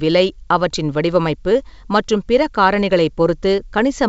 விலை அவற்றின் வடிவமைப்பு மற்றும் பிற காரணிகளைப் பொறுத்து கணிசமாக